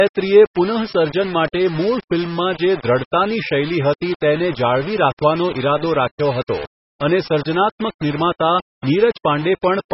ગાયત્રીએ પુન:સર્જન માટે મૂળ ફિલ્મમાં જે 'દૃઢતાની' શૈલી હતી તેને જાળવી રાખવાનો ઈરાદો રાખ્યો હતો, અને સર્જનાત્મક નિર્માતા, નીરજ પાંડે પણ